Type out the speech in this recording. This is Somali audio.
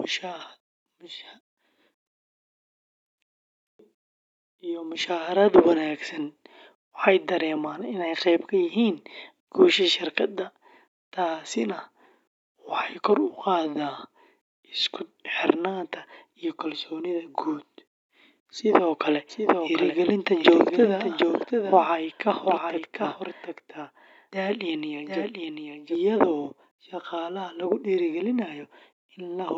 iyo mushahar wanaagsan, waxay dareemaan inay qayb ka yihiin guusha shirkadda, taasina waxay kor u qaadaa isku xirnaanta iyo kalsoonida guud. Sidoo kale, dhiirrigelinta joogtada ah waxay ka hortagtaa daal iyo niyad jab, iyadoo shaqaalaha lagu dhiirrigelinayo inay